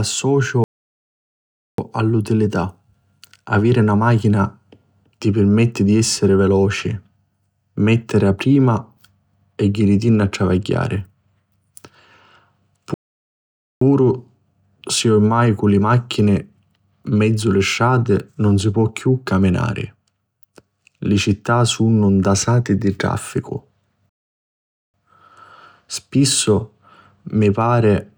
L'associu a l'utilità. Aviri na machina ti pirmetti di esseri veloci, mettir 'n prima e jiritinni a travagghiari. Puru si ormai cu li machini 'n menzu li strati nun si po chiù caminari, li città sunnu ntasati di traficu. Spissu mi pari